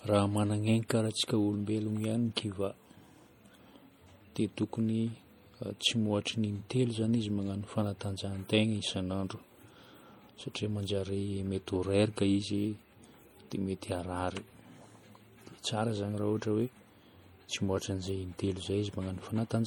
Raha magnana aigny karaha antsika olombelogno ihany ny kiva, dia tokony tsy mihoatry ny intelo zany izy magnano fanatanjahan-tegna isan'andro. Satria manjary mety ho reraka izy dia mety harary. Tsara zany raha ôhatra hoe tsy mihoatra an'izay intelo izay izy magnano